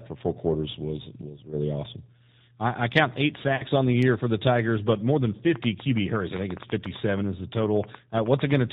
for four quarters was was really awesome. I, I, count eight sacks on the year for the Tigers, but more than 50 QB hurries. I think it's 57 is the total. Uh, what's it going to